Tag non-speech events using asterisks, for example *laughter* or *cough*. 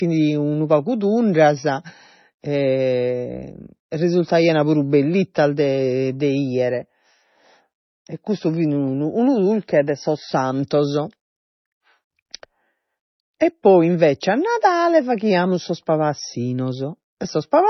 unu pagu tundas *hesitation* resultaian puru bellittas de de 'iere, e custu fit unu unu dulche de sos santos. E poi invece a Nadale faghiamus sos pabassinos, sos